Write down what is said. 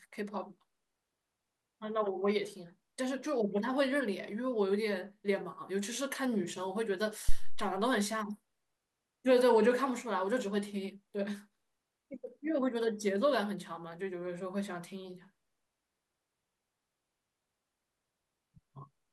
K-pop 啊，那我我也听，但是就我不太会认脸，因为我有点脸盲，尤其是看女生，我会觉得长得都很像。对对，我就看不出来，我就只会听。对，因为我会觉得节奏感很强嘛，就有的时候会想听一下。